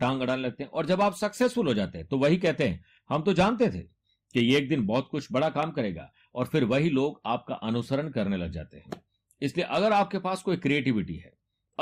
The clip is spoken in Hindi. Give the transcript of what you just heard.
टांग अड़ाने लगते हैं और जब आप सक्सेसफुल हो जाते हैं तो वही कहते हैं हम तो जानते थे कि ये एक दिन बहुत कुछ बड़ा काम करेगा और फिर वही लोग आपका अनुसरण करने लग जाते हैं इसलिए अगर आपके पास कोई क्रिएटिविटी है